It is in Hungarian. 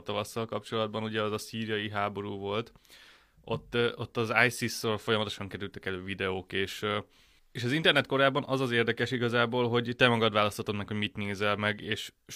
tavasszal kapcsolatban, ugye az a szíriai háború volt, ott, ott az ISIS-szor folyamatosan kerültek elő videók, és és az internet korában az az érdekes igazából, hogy te magad választhatod meg, hogy mit nézel meg, és